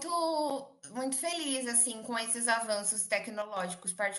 muito feliz assim com esses avanços tecnológicos,